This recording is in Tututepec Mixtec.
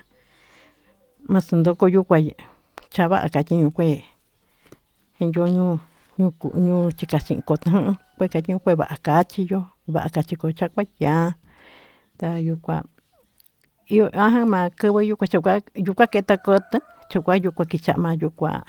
maxandoko yuyu kuá chava'a kañon kué inyoñuu ñuu chika'a xhin kota'á ñuu kueyi kueva'a kachí yo'ó vaka kachí yuu kua chiá tayió kuá iho ama'a tenguo yuu kuachiva kuyuká, keta kota chú kuayuu kecha mayuu kuá